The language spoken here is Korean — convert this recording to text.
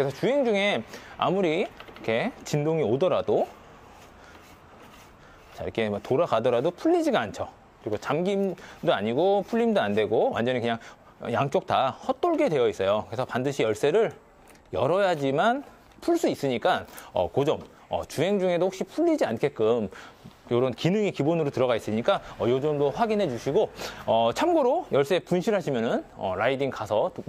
그래서 주행 중에 아무리 이렇게 진동이 오더라도 자 이렇게 뭐 돌아가더라도 풀리지가 않죠 그리고 잠김도 아니고 풀림도 안 되고 완전히 그냥 양쪽 다 헛돌게 되어 있어요 그래서 반드시 열쇠를 열어야지만 풀 수 있으니까 어, 고점 그 어, 주행 중에도 혹시 풀리지 않게끔 이런 기능이 기본으로 들어가 있으니까 어, 요정도 확인해 주시고 어, 참고로 열쇠 분실하시면은 어, 라이딩 가서